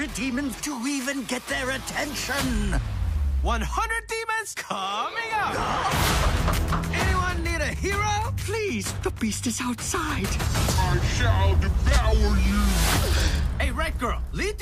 demons to even get their attention. 100 demons? Come Please, the beast is outside. I shall devour you. Hey, Red Girl, leave